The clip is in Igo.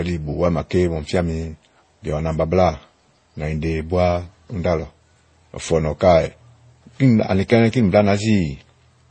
ɛɖí bùwá màa ɔmi fía nì bìà u na babláà nànyiɖe búá uni ɖálɔ̀ɔ ɔ̀fɔ̀nɔ̀ káe kíni blàá anikɛ́ kínì blàá